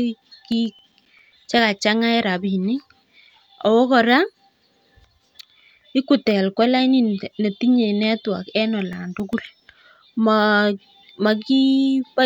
kachang'a en rabinik ago kora Equitel ko lainit ne tinye network en olon tugul mokiboishen